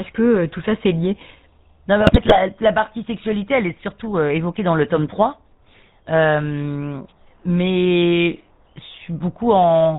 que tout ça, c'est lié Non, mais en fait, la, partie sexualité, elle est surtout évoquée dans le tome 3. mais je suis beaucoup en,